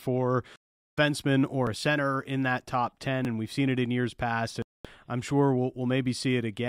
for defenseman or a center in that top ten, and we've seen it in years past, and I'm sure we'll, we'll maybe see it